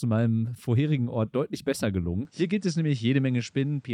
zu meinem vorherigen Ort deutlich besser gelungen. Hier gibt es nämlich jede Menge Spinnen,